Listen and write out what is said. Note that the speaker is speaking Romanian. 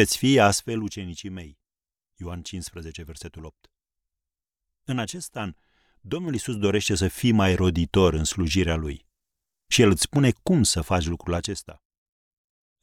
veți fi astfel ucenicii mei. Ioan 15, versetul 8. În acest an, Domnul Isus dorește să fii mai roditor în slujirea Lui și El îți spune cum să faci lucrul acesta.